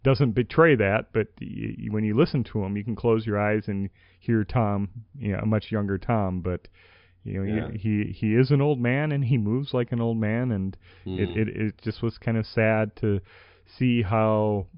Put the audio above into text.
doesn't betray that. But y- when you listen to him, you can close your eyes and hear Tom, you know, a much younger Tom, but. You know, yeah. he he is an old man and he moves like an old man, and mm. it, hmm. it it just was kind of sad to see how